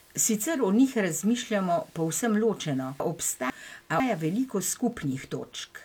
Sicer o njih razmišljamo povsem ločeno, a obstaja veliko skupnih točk.